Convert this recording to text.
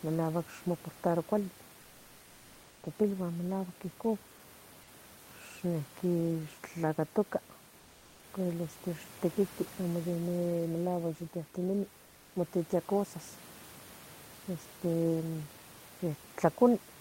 melacuatl no poturo cuali tlacatoca ocuel te quite amo te en natinemi mi tití cosas tlacuni